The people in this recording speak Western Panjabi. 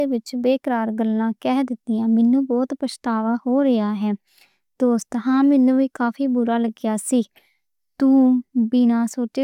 وچ بے قراری نال گلاں کہ دِتّیاں، مینوں بہت پچھتاوا ہو رہا ہے۔ تساں ہاں مینوں کافی بُرا لگیا سی، تُسی بینا سوچے